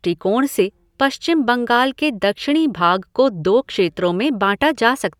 दृष्टिकोण से पश्चिम बंगाल के दक्षिणी भाग को दो क्षेत्रों में बांटा जा सकता